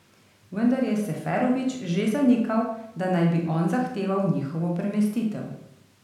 Vendar je Seferović že zanikal, da naj bi on zahteval njihovo premestitev.